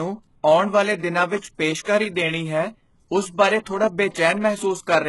ਨੂੰ ਆਉਣ ਵਾਲੇ ਦਿਨਾਂ ਵਿੱਚ ਪੇਸ਼ਕਾਰੀ ਦੇਣੀ ਹੈ ਉਸ ਬਾਰੇ ਥੋੜਾ ਬੇਚੈਨ ਮਹਿਸੂਸ ਕਰ